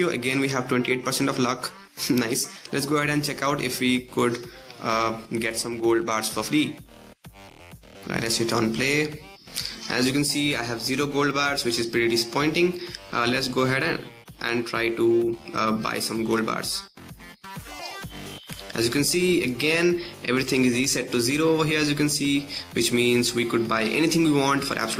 again we have 28% of luck nice let's go ahead and check out if we could uh, get some gold bars for free let us hit on play as you can see I have zero gold bars which is pretty disappointing uh, let's go ahead and, and try to uh, buy some gold bars as you can see again everything is reset to zero over here as you can see which means we could buy anything we want for